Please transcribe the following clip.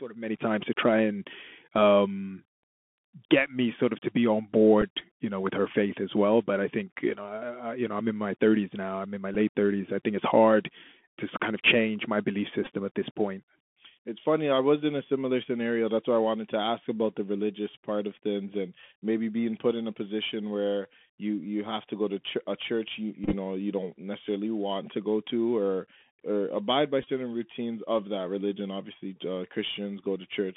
sort of many times to try and um, get me sort of to be on board, you know, with her faith as well. But I think you know, I, you know, I'm in my 30s now. I'm in my late 30s. I think it's hard to kind of change my belief system at this point it's funny i was in a similar scenario that's why i wanted to ask about the religious part of things and maybe being put in a position where you you have to go to ch- a church you you know you don't necessarily want to go to or or abide by certain routines of that religion obviously uh, christians go to church